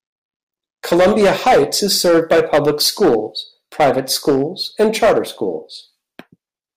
Columbia Heights is served by public schools, private schools, and charter schools.